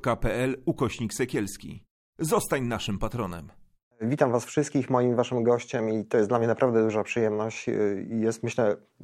ukośnik sekielski. Zostań naszym patronem. Witam Was wszystkich, moim Waszym gościem i to jest dla mnie naprawdę duża przyjemność. Y, jest, myślę,